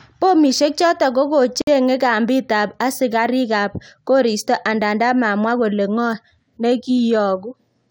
Pomisiek choton kokochenge kampiit ab asikarik ab koristo ndanda mamwa kole ngo nekiiyoku